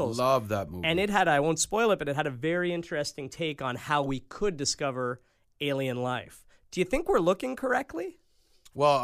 Love that movie. And it had I won't spoil it, but it had a very interesting take on how we could discover alien life. Do you think we're looking correctly? Well, I